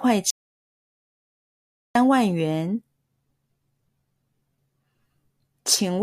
块三万元。请